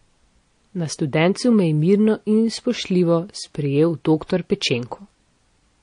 Na Studencu me je mirno in spoštljivo sprejel doktor Pečenko.